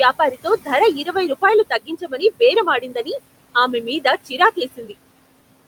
వ్యాపారితో ధర ఇరవై రూపాయలు తగ్గించమని బేరమాడిందని ఆమె మీద చిరాకేసింది.